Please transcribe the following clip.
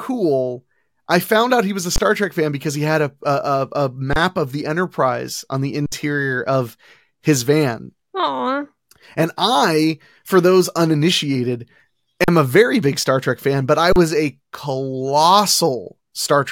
cool. I found out he was a Star Trek fan because he had a a, a map of the Enterprise on the interior of his van. Aww. And I, for those uninitiated, am a very big Star Trek fan, but I was a colossal Star